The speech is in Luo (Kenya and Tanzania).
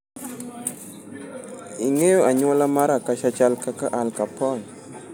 "ing'eyo anyuola mar Akasha chal kaka Al Capone.